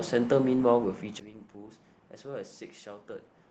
centre meanwhile will feature swimming pools as well as six sheltered